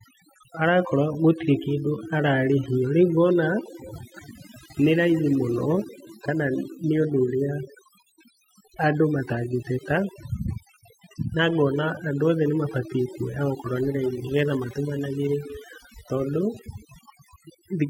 arakora gũtirĩ kĩndũ ararĩhio. Rĩu ngona nĩ raithi mũno, kana nĩ ũndũ ũrĩa andũ matangĩteta. Na ngona andũ othe nĩ mabatiĩ kuoya okorwo nĩ raini, nĩgetha matũmanagĩre tondũ thikũ